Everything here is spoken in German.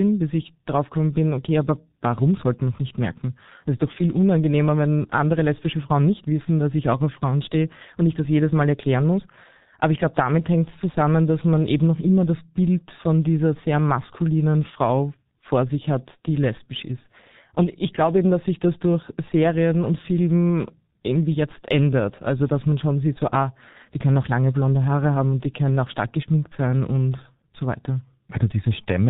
bin, bis ich draufgekommen bin, okay, aber warum sollte man es nicht merken? Es also ist doch viel unangenehmer, wenn andere lesbische Frauen nicht wissen, dass ich auch auf Frauen stehe und ich das jedes Mal erklären muss. Aber ich glaube, damit hängt es zusammen, dass man eben noch immer das Bild von dieser sehr maskulinen Frau vor sich hat, die lesbisch ist. Und ich glaube eben, dass sich das durch Serien und Filmen irgendwie jetzt ändert. Also dass man schon sieht, so, ah, die können auch lange blonde Haare haben und die können auch stark geschminkt sein und so weiter. Weil du diese Stämme